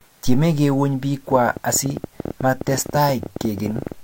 Tiemei kouny biikwa asi makitestai kekin